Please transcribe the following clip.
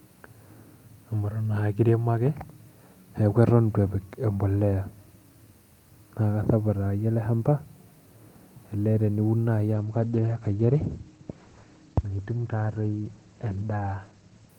amu eton naa akiremo ake neeku eton itu epik empoleya naa kasapuk taayie ele shamba elee teniun naaji amu kajo keikayi are naitum taatoi endaa